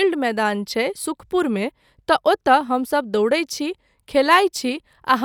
field मैदान छै सुखपुरमे तँ ओतय हमसब दौड़ैत छी, खेलाइत छी आ